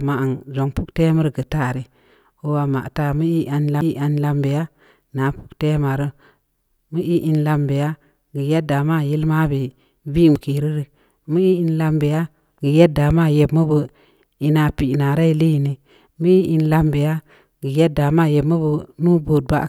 man zong puk temu keu taa, owaa mataa mu ii an lambeya na puktema ruu, beu ii mu ii in lamn beya, in lam beya, geu yedda maa yill mabeh ving gbooke ru rii, mu yi in lam bneya, geeu yadda maa yeb mu beud ina pii naa, ii da liin dii, mu yi in lam beya, geu yedda maa yeb mu beud nuubood baah